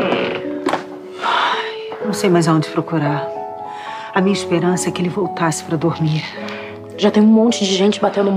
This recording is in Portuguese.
Não sei mais aonde procurar. A minha esperança é que ele voltasse para dormir. Já tem um monte de gente batendo o